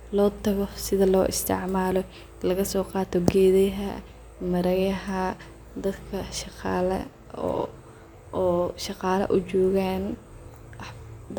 loo tago sidhii loo isticmalo lagasogaato geedhaha marayaha daadka shagala oo shagala ujogan